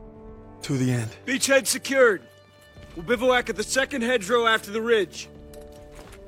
To the end. Beachhead secured. We'll bivouac at the second hedgerow after the ridge.